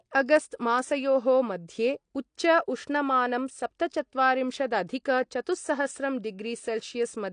अगस्त मासयोः मध्ये उच्च उष्णमानं सप्तचत्वारिंशदधिक चतुःसहस्रं डिग्रि सेल्शीयस्